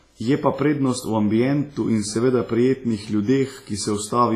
Je pa prednost v ambientu in seveda prijetnih ljudeh, ki se ustavijo